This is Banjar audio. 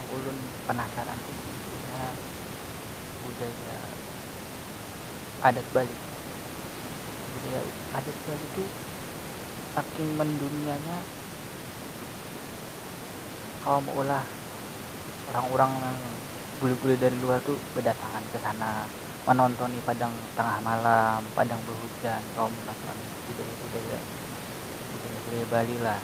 ulun penasaran tu sebujurnya budaya adat bali, budaya u- adat bali tu saking mendunianya kawa meulah orang orang nang bule bule dari luar tu bedatangan kesana, menontoni padang tengah malam, padang behujan kawa menontoni budaya budaya bali lah,